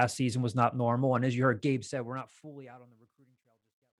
last season was not normal. And as you heard Gabe said, we're not fully out on the recruiting trail just yet.